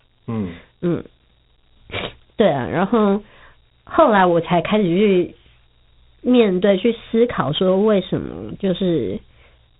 嗯嗯，对啊。然后后来我才开始去面对、去思考，说为什么就是